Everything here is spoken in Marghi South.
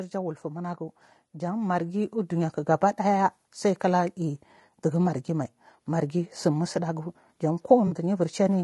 wulfu mumegu yas margi uɗunyak gaba ɗaya sai kila aga margi maim argi sunusuɗagu jan kowaniduma evi cemin